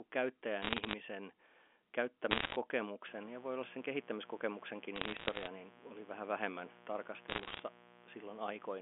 kuin käyttäjän ihmisen käyttämiskokemuksen ja voi olla sen kehittämiskokemuksenkin niin historia niin oli vähän vähemmän tarkastelussa silloin aikoinaan,